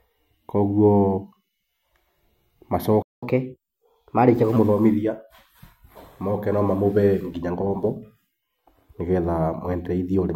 Koguo macoke marĩkia kũmuthomithia moke no mamũhe nginya ngombo nĩgetha mũendereithie ũrĩmi